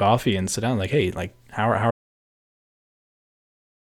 coffee and sit down. Like, hey, like how are, how seen